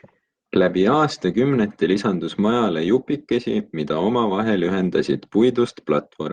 Läbi aastakümnete lisandus majale jupikesi, mida omavahel ühendasid puidust platvormid.